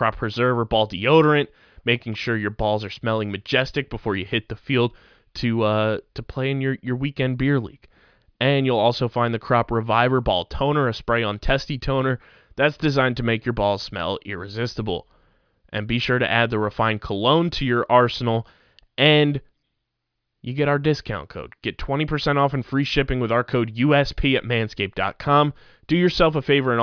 Crop Preserver Ball Deodorant, making sure your balls are smelling majestic before you hit the field to uh, to play in your, your weekend beer league. And you'll also find the Crop Reviver Ball Toner, a spray on testy toner that's designed to make your balls smell irresistible. And be sure to add the refined cologne to your arsenal and you get our discount code. Get 20% off and free shipping with our code USP at manscaped.com. Do yourself a favor and